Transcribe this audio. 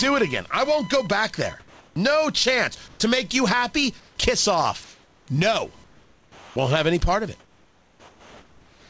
do it again. I won't go back there. No chance. To make you happy, kiss off. No. Won't have any part of it.